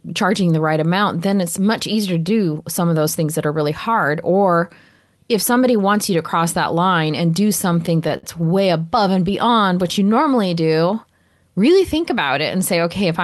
charging the right amount, then it's much easier to do some of those things that are really hard or if somebody wants you to cross that line and do something that's way above and beyond what you normally do, really think about it and say, okay, if